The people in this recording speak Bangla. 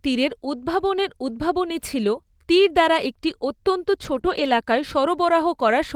তীরের উদ্ভাবনের উদ্ভাবনী ছিল তীর দ্বারা একটি অত্যন্ত ছোট এলাকায় সরবরাহ করা